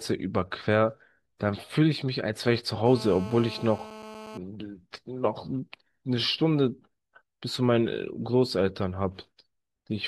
überquer, dann fühle ich mich, als wäre ich zu Hause, obwohl ich noch, noch eine Stunde bis zu meinen äh, Großeltern habe, die ich